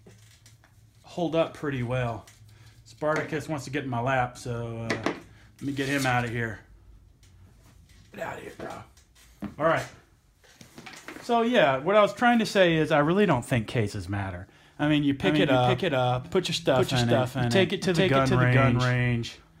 hold up pretty well. Spartacus wants to get in my lap, so uh, let me get him out of here. Get out of here, bro. All right. So yeah, what I was trying to say is I really don't think cases matter. I mean, you pick it up, you put your stuff in it, you take it to the gun range